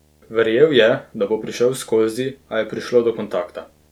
Verjel je, da bo prišel skozi, a je prišlo do kontakta.